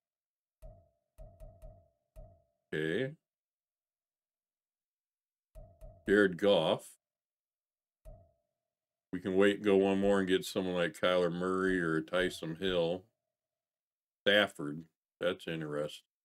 Okay. Jared Goff. We can wait, go one more, and get someone like Kyler Murray or Taysom Hill. Stafford. That's interesting.